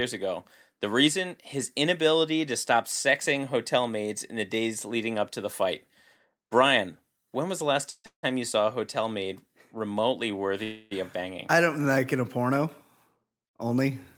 years ago. The reason? His inability to stop sexing hotel maids in the days leading up to the fight. Brian, when was the last time you saw a hotel maid remotely worthy of banging? I don't like in a porno. Only.